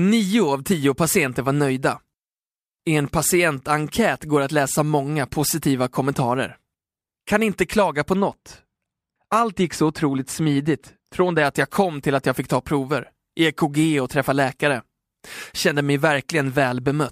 Nio av tio patienter var nöjda. I en patientenkät går att läsa många positiva kommentarer. Kan inte klaga på något, allt gick så otroligt smidigt, från det att jag kom till att jag fick ta prover, EKG och träffa läkare. Kände mig verkligen väl bemött.